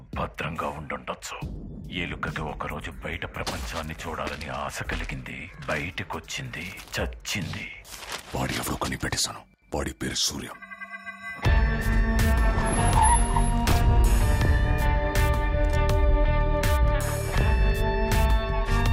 భద్రంగా ఉండుండొచ్చు ఎలుకకి ఒకరోజు బయట ప్రపంచాన్ని చూడాలని ఆశ కలిగింది బయటకొచ్చింది చచ్చింది బాడీ ఎవరో కనిపెట్టేశాను బాడీ పేరు సూర్యం